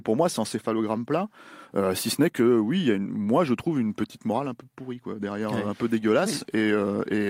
pour moi c'est un céphalogramme plat, si ce n'est que oui moi je trouve une petite morale un peu pourrie quoi derrière, un peu dégueulasse et et,